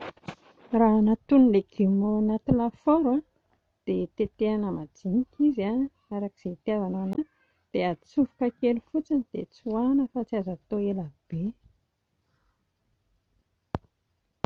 Raha hanatono legioma ao anaty lafaoro a dia tetehina majinika izy a, arak'izay hitiavanao an'azy, dia hatsofoka kely fotsiny dia tsoahana fa tsy azo hatao ela be